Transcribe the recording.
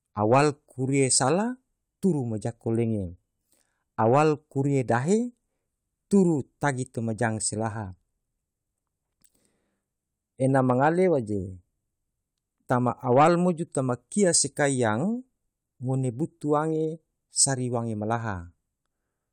awal kurehe sala turu ma jako lenge awal kurehe dahe turu tagi tema jang se laha ena mangale waje tama awal moju tama kia se kai yang ngone butu wange sari wange malaha